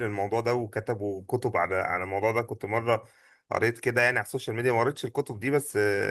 الموضوع ده وكتبوا كتب على على الموضوع ده كنت مرة قريت كده يعني على السوشيال ميديا ما قريتش الكتب دي بس